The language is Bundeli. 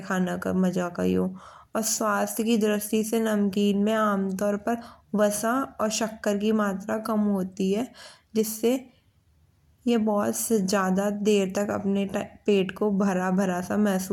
खाना का मजा का यो। और स्वास्थ्य की दृष्टि से नमकीन में अमतौर पे वसा और शक्कर की मात्रा कम होती है। जिससे ये बहुत से ज्यादा देर तक अपने पेट को भरा भरा सा महसूस